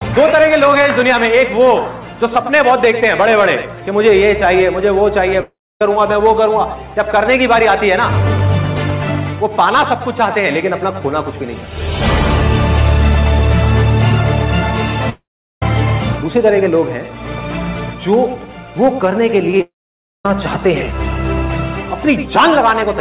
दो तरह के लोग हैं इस दुनिया में एक वो जो सपने बहुत देखते हैं बड़े बड़े कि मुझे ये चाहिए मुझे वो चाहिए करूंगा मैं वो करूंगा जब करने की बारी आती है ना वो पाना सब कुछ चाहते हैं लेकिन अपना खोना कुछ भी नहीं दूसरी तरह के लोग हैं जो वो करने के लिए करना चाहते हैं अपनी जान लगाने को